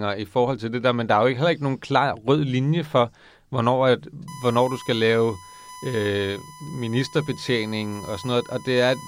i forhold til det der, men der er jo ikke, heller ikke nogen klar rød linje for, hvornår, at, hvornår du skal lave øh, ministerbetjening og sådan noget. Og det er, det,